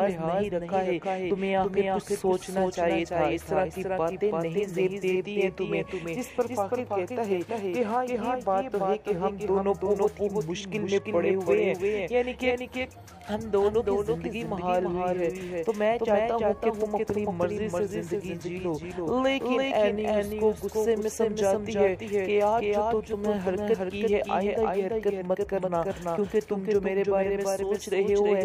लिहाज नहीं रखा है तुम्हें आखिर कुछ सोचना चाहिए था इस तरह की बातें नहीं जेब देती हैं तुम्हें जिस पर फ़ाखिर कहता है कि हाँ ये बात तो है कि हम दोनों बहुत ही मुश्किल में पड़े हुए हैं यानी कि हम दोनों की ज़िंदगी महाल हुई है तो मैं चाहता हूँ कि तुम अपनी मर्ज़ी से ज़िंदगी जी लो लेकिन एनी उसको गुस्से में समझाती है कि आज जो तो तुमने हरकत की है आइंदा ये हरकत मत करना क्योंकि तुम जो मेरे बारे में सोच रहे